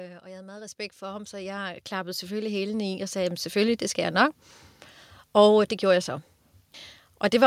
øh, og jeg havde meget respekt for ham, så jeg klappede selvfølgelig hælene i og sagde, selvfølgelig, det skal jeg nok. Og øh, det gjorde jeg så. Og det var